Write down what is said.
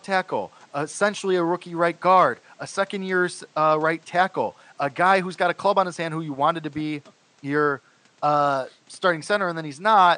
tackle, essentially a rookie right guard, a second year's uh, right tackle, a guy who's got a club on his hand who you wanted to be your uh, starting center, and then he's not.